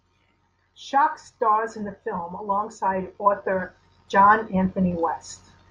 Schoch stars in the film alongside author John Anthony West.